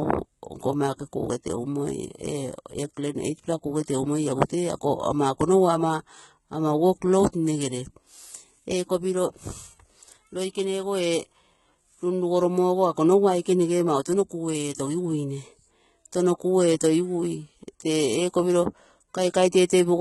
nkoma. Loikene ogo mautou kuu etogi guine tee kaikai tee pogiguogo